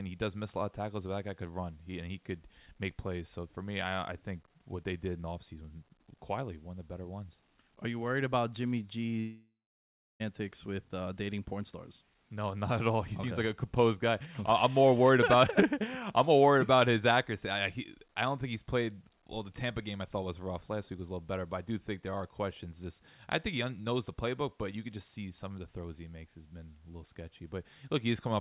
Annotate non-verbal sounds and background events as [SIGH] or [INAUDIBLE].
and he does miss a lot of tackles, but that guy could run. He and he could make plays. So for me, I I think what they did in the offseason quietly one of the better ones. Are you worried about Jimmy G's antics with uh, dating porn stars? No, not at all. He seems like a composed guy. [LAUGHS] I'm more worried about. [LAUGHS] I'm more worried about his accuracy. I, he, I don't think he's played well, the Tampa game I thought was rough last week was a little better, but I do think there are questions. This I think he un- knows the playbook, but you could just see some of the throws he makes has been a little sketchy. But look, he's come off